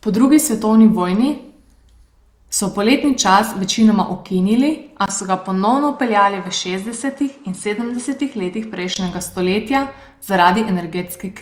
Po drugi svetovni vojni so poletni čas večinoma ukinili, a so ga ponovno vpeljali v šestdesetih in sedemdesetih letih prejšnjega stoletja zaradi energetske